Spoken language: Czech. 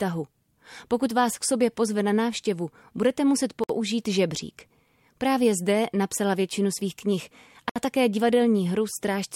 výtahu. Pokud vás k sobě pozve na návštěvu, budete muset použít žebřík. Právě zde napsala většinu svých knih a také divadelní hru Strážci